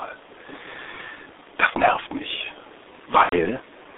Das nervt mich. Weil